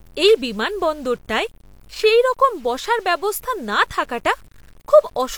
এই বিমানবন্দরটায় সেইরকম বসার ব্যবস্থা না থাকাটা খুব